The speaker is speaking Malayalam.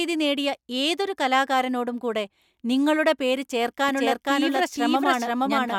നേടിയ ഏതൊരു കലാകാരനോടും കൂടെ നിങ്ങളുടെ പേര് ചേർക്കാനുള്ള തീവ്രശ്രമമാണ് ഞാൻ